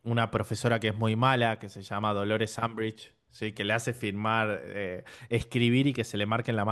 una profesora que es muy mala, que se llama Dolores Umbridge, ¿sí? que le hace firmar, eh, escribir y que se le marque en la